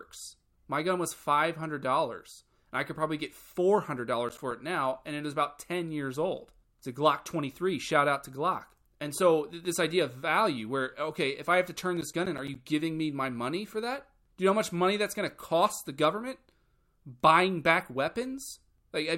works. My gun was $500. I could probably get $400 for it now, and it is about 10 years old. It's a Glock 23. Shout out to Glock. And so this idea of value, where okay, if I have to turn this gun in, are you giving me my money for that? Do you know how much money that's going to cost the government? Buying back weapons? Like, have